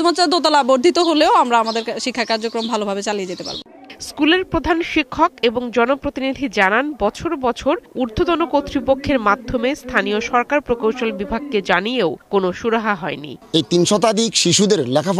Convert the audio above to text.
শুধুমাত্র দোতলা বর্ধিত হলেও আমরা আমাদের শিক্ষা কার্যক্রম ভালোভাবে চালিয়ে যেতে পারবো স্কুলের প্রধান শিক্ষক এবং জনপ্রতিনিধি জানান বছর বছর ঊর্ধ্বতন কর্তৃপক্ষের মাধ্যমে স্থানীয় সরকার প্রকৌশল বিভাগকে জানিয়েও কোনো সুরাহা হয়নি এই তিন শতাধিক শিশুদের লেখাপড়ার